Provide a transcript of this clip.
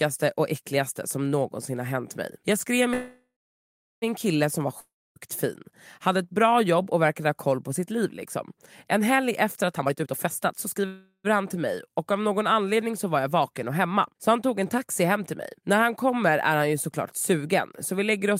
och äckligaste som någonsin har hänt mig. Jag skrev med en kille som var sjukt fin, hade ett bra jobb och verkade ha koll på sitt liv. liksom. En helg efter att han varit ute och festat så skriver han till mig och av någon anledning så var jag vaken och hemma. Så han tog en taxi hem till mig. När han kommer är han ju såklart sugen så vi lägger oss